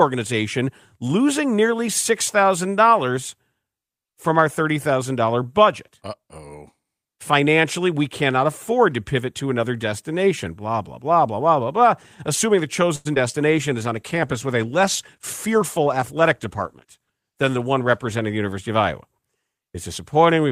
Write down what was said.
organization losing nearly $6,000 from our $30,000 budget. Uh-oh. Financially, we cannot afford to pivot to another destination. Blah, blah, blah, blah, blah, blah, blah. Assuming the chosen destination is on a campus with a less fearful athletic department than the one representing the University of Iowa. It's disappointing. We